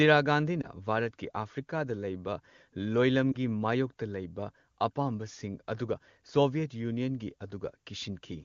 ꯏꯟꯗꯤꯔꯥ ꯒꯥꯟꯙꯤꯅ ꯚꯥꯔꯠꯀꯤ ꯑꯐ꯭ꯔꯤꯀꯥꯗ ꯂꯩꯕ ꯂꯣꯏꯂꯝꯒꯤ ꯃꯥꯌꯣꯛꯇ ꯂꯩꯕ ꯑꯄꯥꯝꯕꯁꯤꯡ ꯑꯗꯨꯒ ꯁꯣꯚꯤꯌꯦꯠ ꯌꯨꯅꯤꯌꯟꯒꯤ ꯑꯗꯨꯒ ꯀꯤꯁꯤꯟꯈꯤ꯫